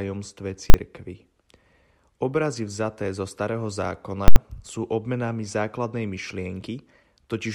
tajomstve cirkvy. Obrazy vzaté zo Starého zákona sú obmenami základnej myšlienky, totiž